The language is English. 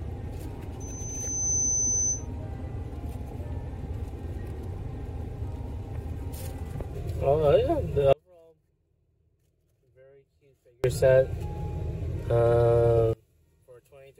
Oh yeah, the set um, for